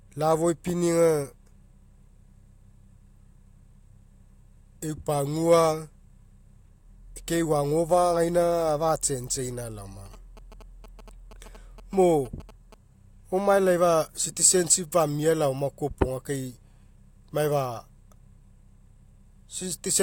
lafoaipini aga eu pagua ke eu agofa'a gaina naga fachange'eina ioama moisa. Mo oniae laifa citizenship fania laoma kopoga kai maifa citizenship